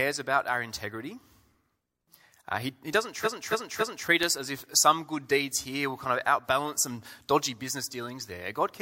cares about our integrity. Uh, he, he doesn't treat us as if some good deeds here will kind of outbalance some dodgy business dealings there. God